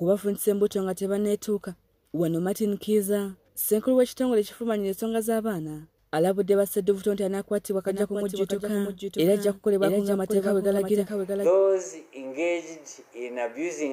okubafunisa embuto nga tebanneetuuka wano martin kiiza senkulu w'ekitongole ekifumanyira ensonga z'abaana alabudde basadduvuto nti anaakwatibwa kajja kumujjutuka era ajja kukolebwako ng'amateeka we galagira